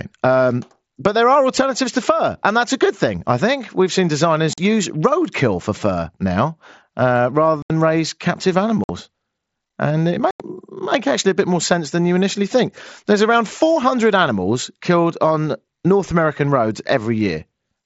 Um, but there are alternatives to fur, and that's a good thing, I think. We've seen designers use roadkill for fur now uh, rather than raise captive animals and it might make actually a bit more sense than you initially think. There's around 400 animals killed on North American roads every year.